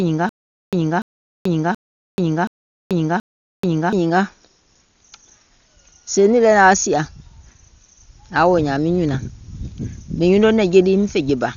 nyìnga, sèè nìì lɛ naȧŋ sìà, aŋ woò nyȧȧŋ miŋ nyùnȧŋ, mìŋ nyuno nɛ̀ŋje lii miŋ fè jè bà,